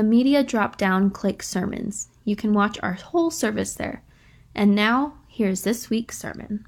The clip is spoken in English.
media drop down, click sermons. You can watch our whole service there. And now, here's this week's sermon.